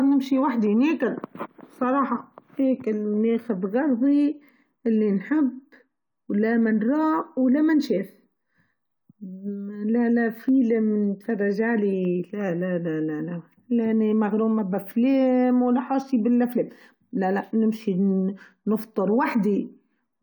نمشي وحدي نيكه صراحه هيك ناخذ غرظي إلي نحب لا من راء ولا من شاف لا لا فيلم نتفرج عليه لا لا لا لا لايعني لاني مغرومه بأفلام ولا حاجتي بالافلام لا لا نمشي نفطر وحدي